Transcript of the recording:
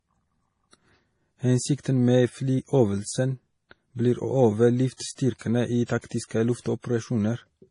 Hensikten med flyøvelsen blir å øve luftstyrkene i taktiske luftoperasjoner.